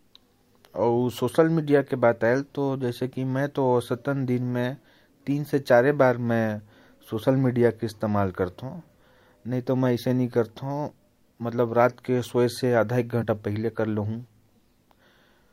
Social media के बात आयल तो, मैं औसतन दो से तीन बार इस्तेमाल करथो। रात में सोने से पहले और सबेरे थोड़ा देर। छुट्टी वाले दिन में छह से सात बार